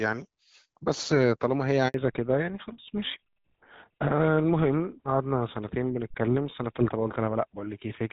يعني بس آه، طالما هي عايزة كده يعني خلاص ماشي آه، المهم قعدنا سنتين بنتكلم السنة التالتة بقى قلت لها لا بقول لك ايه فاكس